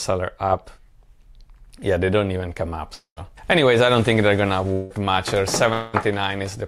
Seller app yeah, they don't even come up. anyways, I don't think they're gonna work much or 7.99 is the